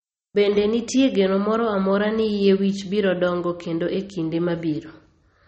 Be nitie geno moro amora ni yie wich biro dongo kendo e kinde mabiro?